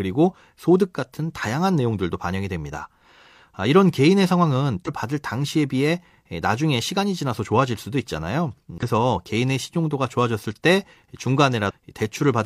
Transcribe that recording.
그리고 소득 같은 다양한 내용들도 반영이 됩니다. 아, 이런 개인의 상황은 받을 당시에 비해 예, 나중에 시간이 지나서 좋아질 수도 있잖아요. 음, 그래서 개인의 신용도가 좋아졌을 때 중간에라도 대출을 받은